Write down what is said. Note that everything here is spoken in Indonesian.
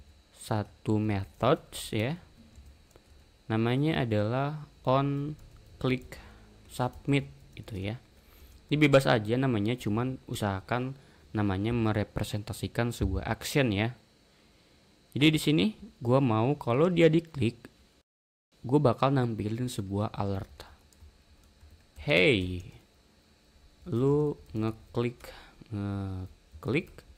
satu method ya namanya adalah on click submit gitu ya ini bebas aja namanya cuman usahakan namanya merepresentasikan sebuah action ya jadi di sini gue mau kalau dia diklik, gue bakal nampilin sebuah alert. Hey, lu ngeklik ngeklik